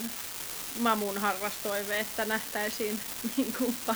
mamun harrastoive, että nähtäisiin niin kuin